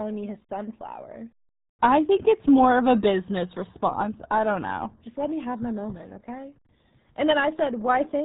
calling me his sunflower. I think it's more of a business response. I don't know. Just let me have my moment, okay? And then I said, "Why thank